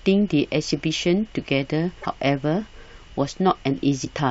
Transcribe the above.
putting the exhibition together however was not an easy